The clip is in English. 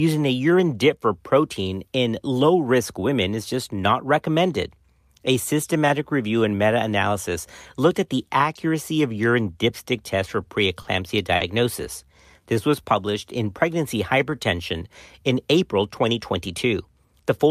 using a urine dip for protein in low risk women is just not recommended. A systematic review and meta analysis looked at the accuracy of urine dipstick tests for preeclampsia diagnosis. This was published in Pregnancy Hypertension in April 2022. The full